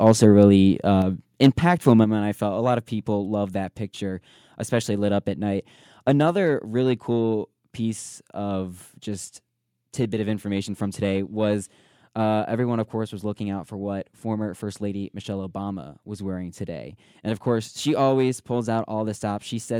also really uh, impactful moment. I felt a lot of people love that picture, especially lit up at night. Another really cool piece of just tidbit of information from today was uh, everyone, of course, was looking out for what former First Lady Michelle Obama was wearing today. And of course, she always pulls out all the stops. She says